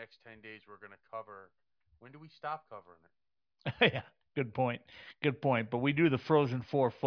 next ten days. We're going to cover. When do we stop covering it? yeah, good point. Good point. But we do the Frozen Four